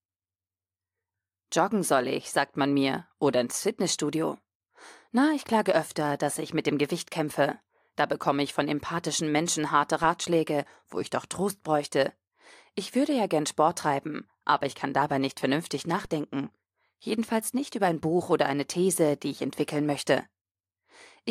Joggen soll ich, sagt man mir, oder ins Fitnessstudio. Na, ich klage öfter, dass ich mit dem Gewicht kämpfe. Da bekomme ich von empathischen Menschen harte Ratschläge, wo ich doch Trost bräuchte. Ich würde ja gern Sport treiben, aber ich kann dabei nicht vernünftig nachdenken. Jedenfalls nicht über ein Buch oder eine These, die ich entwickeln möchte.